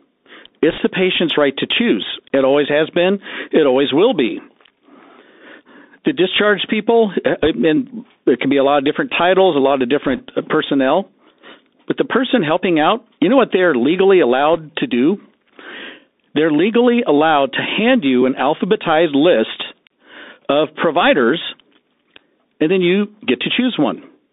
It's the patient's right to choose. It always has been, it always will be. The discharged people, uh, uh, and it could be a lot of different titles, a lot of different uh, personnel, but the person helping out, you know what they're legally allowed to do? they're legally allowed to hand you an alphabetized list of providers, and then you get to choose one.